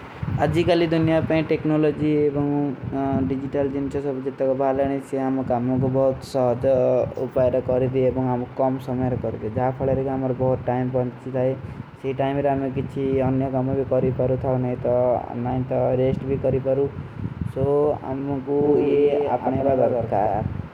ଅଜିକାଲୀ ଦୁନ୍ଯା ପେ ଟେକ୍ନୋଲୋଜୀ ଏବଂଗୁ ଡିଜିଜିତାଲ ଜିନ୍ଛୋ ସବ ଜିତକ ବାଲେନେ ସେ ଆମକାମ୍ମୋଂ କୋ ବହୁତ ସହତ ଉପାଯର କରେ ଦେ। ଏବଂଗ ଆମକାମ୍ମୋଂ କମ ସମଯର କରେ ଜାଫଡେର କେ ଆମରେ ବହୁତ ଟାଇମ ପଣ୍ଛୀ ଥାଈ ସୀ ଟାଇମେର ଆମେଂ କିଛୀ ଅନ୍ଯ ଗାମୋଂ ଭୀ କରୀ ପରୂ ଥା। ନେ ତୋ ଅନ୍ଯ ନାଈଂ ତୋ ରେସ୍ଟ ଭୀ କରୀ ପରୂ ସୋ ଆମକୁ ଯେ ଆପନେ ଵା ଦର୍କାର